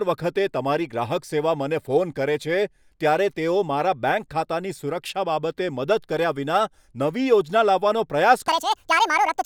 વખતે જ્યારે તમારી ગ્રાહક સેવા મને ફોન કરે છે, ત્યારે જ્યારે તેઓ મારા બેંક ખાતાની સુરક્ષા બાબતે મદદ કર્યા વિના નવી યોજના લાવવાનો પ્રયાસ કરે છે, ત્યારે મારો